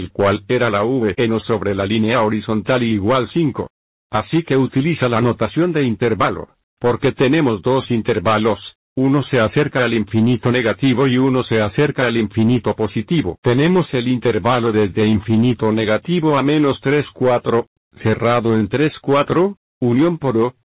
el cual era la Vn sobre la línea horizontal igual 5. Así que utiliza la notación de intervalo, porque tenemos dos intervalos, uno se acerca al infinito negativo y uno se acerca al infinito positivo. Tenemos el intervalo desde infinito negativo a menos 4, cerrado en 3 4, unión por O,